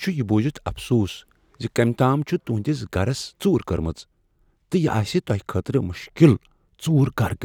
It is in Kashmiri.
چھ یہ بوٗزتھ افسوس ز کمۍ تام چھ تہنٛدس گرس ژوٗر کٔرمٕژ تہٕ یہ آسہ تۄہہ خٲطرٕ مشکل ژوٗر کر